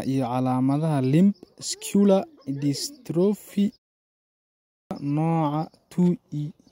iyo calaamadaha Limb scular dystrophy nooca 2E?